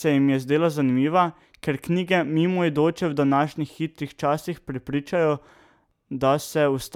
se jim je zdela zanimiva, ker knjige mimoidoče v današnjih hitrih časih prepričajo, da se